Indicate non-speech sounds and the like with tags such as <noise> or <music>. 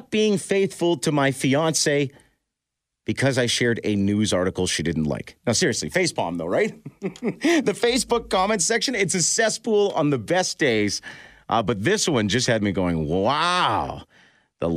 being faithful to my fiance because I shared a news article she didn't like. Now, seriously, facepalm though, right? <laughs> the Facebook comment section, it's a cesspool on the best days. Uh, but this one just had me going, wow, the